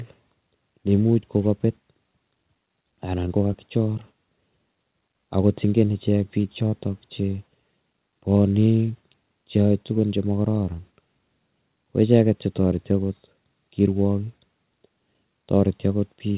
ne imuch ko kapet anan ko kakichor. Agot ingen ichek piik chotok che paniik, che yae tugun che makararan. Ko icheget che tareti agot kirwokik, tareti agot PC